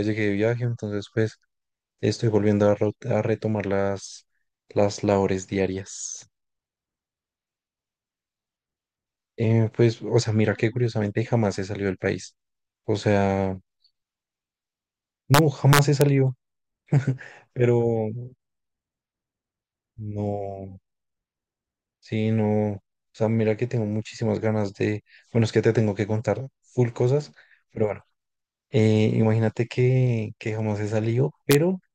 llegué de viaje, entonces pues estoy volviendo a, ro- a retomar las, las labores diarias. Eh, pues, o sea, mira que curiosamente jamás he salido del país. O sea, no, jamás he salido, pero no, sí, no. O sea, mira que tengo muchísimas ganas de, bueno, es que te tengo que contar full cosas, pero bueno. Eh, imagínate que, que jamás he salido, pero,